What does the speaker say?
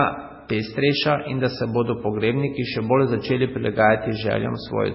pestrejša in da se bodo pogrebniki še bolj začeli prilagajati željam